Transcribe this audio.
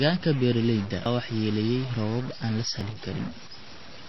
Deegaanka beeralayda waxyeeleeyay roobab aan la saadaalin karin.